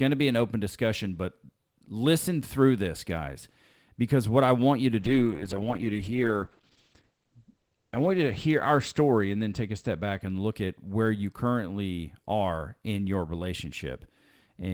going to be an open discussion, but listen through this, guys, because what I want you to do is I want you to hear. I want you to hear our story and then take a step back and look at where you currently are in your relationship